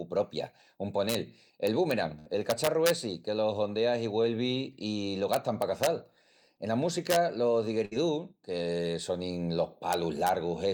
propias. Un ponel, el búmeran, el cacharru essi que lo hondeas i güelvi i lo gastan pa caçal. Ena música los digeridús, que sonin los palus largus